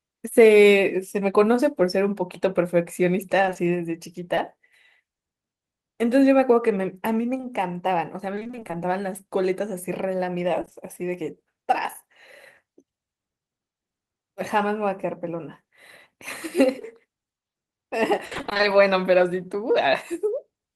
se, se me conoce por ser un poquito perfeccionista así desde chiquita. Entonces yo me acuerdo que me- a mí me encantaban, o sea, a mí me encantaban las coletas así relamidas, así de que, ¡tras! Jamás me voy a quedar pelona. Ay, bueno, pero si tú.